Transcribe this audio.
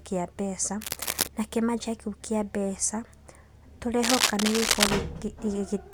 kĩa mbeca, na kĩmanjĩka kĩu kĩa mbeca, tũrehoka nĩgĩgũkorwo gĩgĩteithia